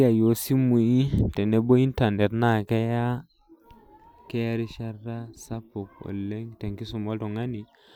esiai osimui tenebo internet naa keya , keya eriashata sapuk oleng tenkisuma oltungani